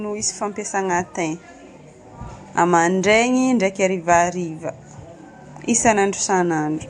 ho hisy fampiasagna tegna. Amandraigny, draiky harivariva. Isan'andro isan'andro.